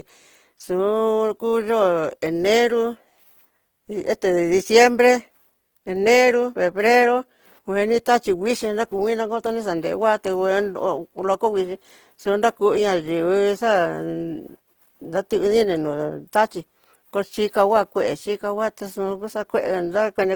xunku yo'ó enero este de diembre, enero febrero mini tachí nguixhii naku nguina kota ni xa ne ngua te nguendo loco nguixhí xon na ku ihá, yuú nguixaá datunini nenu tachí kochika kua kué, xhikangua te xun kuxa kué dakane